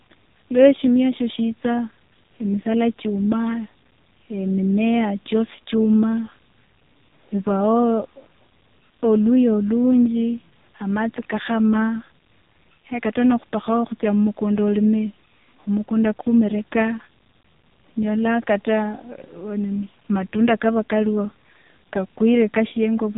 lwe shimyu eshio shitsa emisala chiuma, emimea chosi chiuma, bibawo oluya olunji, amatsi kakhama khe kata nokhupakho khutsia mumukunda olime omukunda kuumire kaa! Onyola kata oo ninii matunda kaba kaliwo kwakwire kashienga